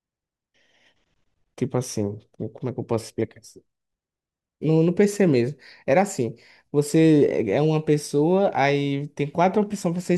Tipo assim, como é que eu posso explicar? No, no PC mesmo. Era assim, você é é uma pessoa, aí tem quatro opções pra você